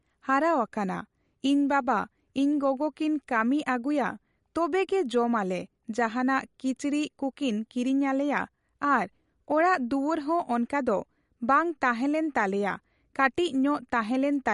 ᱦᱟᱨᱟᱣᱟᱠᱟᱱᱟ ᱤᱧ ᱵᱟᱵᱟ ᱤᱧ ᱜᱚᱜᱚ ᱠᱤᱱ ᱠᱟᱹᱢᱤ ᱟᱹᱜᱩᱭᱟ ᱛᱚᱵᱮ ᱜᱮ ᱡᱚᱢᱟᱞᱮ ᱡᱟᱦᱟᱱᱟᱜ ᱠᱤᱪᱨᱤᱡ ᱠᱩᱠᱤᱱ ᱠᱤᱨᱤᱧ ᱟᱞᱮᱭᱟ ᱟᱨ ᱚᱲᱟᱜ ᱫᱩᱣᱟᱹᱨ ᱦᱚᱸ ᱚᱱᱠᱟᱫᱚ ᱵᱟᱝ ᱛᱟᱦᱮᱸᱞᱮᱱ ᱛᱟᱞᱮᱭᱟ ᱠᱟᱹᱴᱤᱡ ᱧᱚᱜ ᱛᱟᱦᱮᱸ ᱞᱮᱱ